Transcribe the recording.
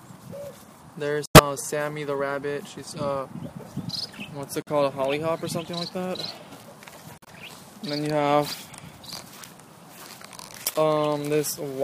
There's uh, Sammy the rabbit. She's, uh, what's it called, a hollyhop or something like that. And then you have um, this white